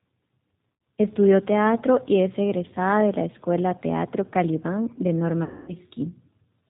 Estudio teatro y es egresada de la Escuela teatro Calibán de Norman Briski.